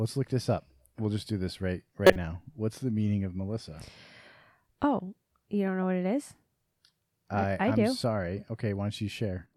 let's look this up. We'll just do this right right now. What's the meaning of Melissa? Oh, you don't know what it is? I, I, I do. Sorry. Okay, why don't you share?